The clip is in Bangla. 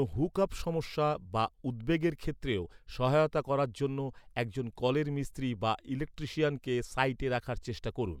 হুকআপ সমস্যা বা উদ্বেগের ক্ষেত্রেও সহায়তা করার জন্য একজন কলের মিস্ত্রি বা ইলেকট্রিশিয়ানকে সাইটে রাখার চেষ্টা করুন।